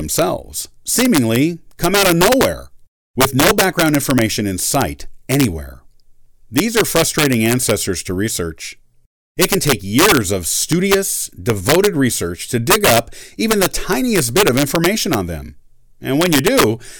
themselves, seemingly come out of nowhere, with no background information in sight anywhere. These are frustrating ancestors to research, it can take years of studious, devoted research to dig up even the tiniest bit of information on them. And when you do,